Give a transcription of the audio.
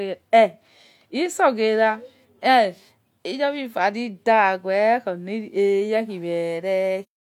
eh iso ghe ra eh iyowi facidat wekhona eye eh yeme rie